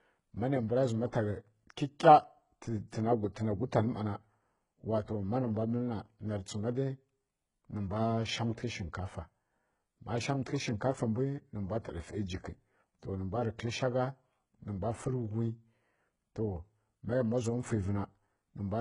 ma nai mbwu ra zǝma ta kyikya ma na wato ma nǝ mbwa mǝl na narǝ tsǝma dai manǝ mbwa shamwǝntǝghǝ shinkafa ma shamwǝntǝghǝ shinkafa mbwi nǝmbwa ta ˈfai jikǝ to nǝ mbwarǝ kǝl shagha nǝmbwa rǝ ˈfai rǝ wghi to ma yamwa za mfwivǝ na nǝ mbwa